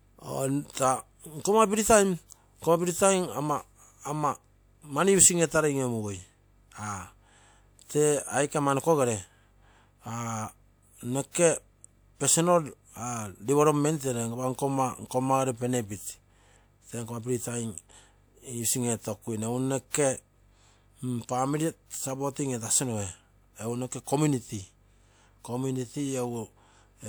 Oo nne taa nkomma free time ama mani using efarei ioimugui tee aike amanokosere noko personal development ere nkomma pernafit tee nkomma free time using etokuine egu noke, family supporting etasinoge egu noke community egu